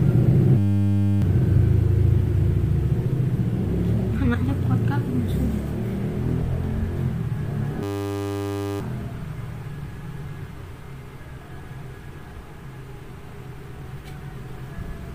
anaknya kuat kan maksudnya